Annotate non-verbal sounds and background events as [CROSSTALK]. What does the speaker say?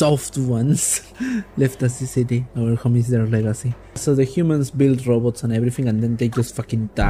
soft ones, [LAUGHS] left us the city. Our home is their legacy. So the humans built robots and everything and then they just fucking